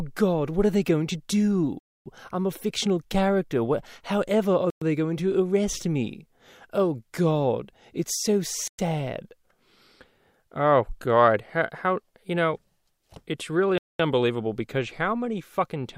God, what are they going to do? I'm a fictional character. What, however, are they going to arrest me? Oh God, it's so sad. Oh God, how, how you know, it's really unbelievable because how many fucking